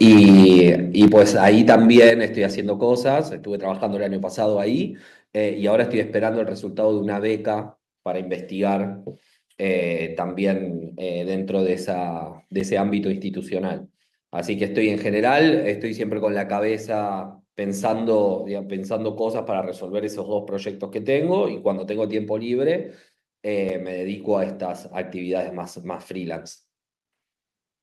y, y pues ahí también estoy haciendo cosas, estuve trabajando el año pasado ahí eh, y ahora estoy esperando el resultado de una beca para investigar eh, también eh, dentro de esa, de ese ámbito institucional. Así que estoy en general, estoy siempre con la cabeza pensando, digamos, pensando cosas para resolver esos dos proyectos que tengo y cuando tengo tiempo libre eh, me dedico a estas actividades más, más freelance.